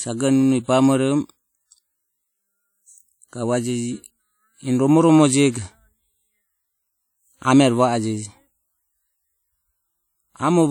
Sagoho nunire bamoromo gavajeje eni romo romojego amoho vaejeje. Na amo